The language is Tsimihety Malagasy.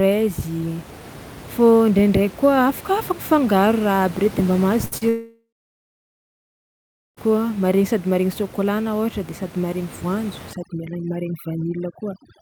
fraizy, fô ndraindraiky koa afaka afaka afangaro raha aby reo de mba mahazo koa, maharegny sady maharegny sôkôlà anà ôhatra de sady maharegny voanjo sady mial- maharegny vanille koa,